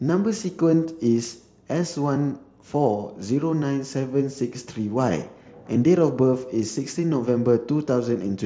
number sequence is S one four zero nine seven six three Y and date of birth is sixteen November two thousand and